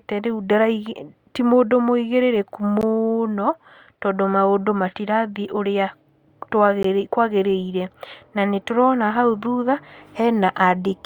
atĩ rĩuti ndara, ti mũndũ mũigĩrĩrĩku mũno, tondũ maũndũ matirathiĩ ũrĩatwagĩrĩire kwagĩrĩire. Na nĩ tũrona hau thutha hena andĩki